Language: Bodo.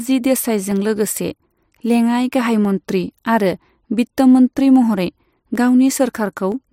देसाईजों लोगोसे लेङाइ गाहाय मन्त्री आरो वित्त मन्त्री महरै गावनि सोरखारखौ